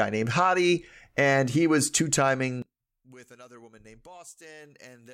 guy named Hadi, and he was two timing with another woman named Boston, and